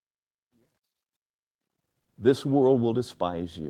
yes, this world will despise you.